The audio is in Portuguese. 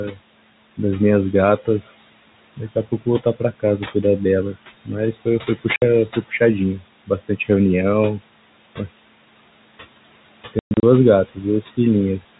das minhas gatas. Daqui a pouco voltar pra casa cuidar delas. Mas foi, foi, puxa, foi puxadinho. Bastante reunião. Mas tenho duas gatas, duas filhinhas.